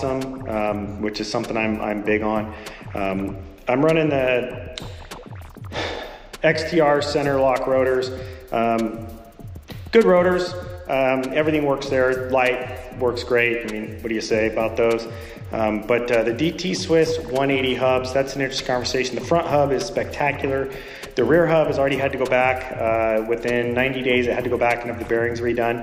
awesome, um, which is something I'm, I'm big on. Um, I'm running the XTR center lock rotors. Um, Good rotors. Um, everything works there. Light works great. I mean, what do you say about those? Um, but uh, the DT Swiss 180 hubs, that's an interesting conversation. The front hub is spectacular. The rear hub has already had to go back. Uh, within 90 days, it had to go back and have the bearings redone.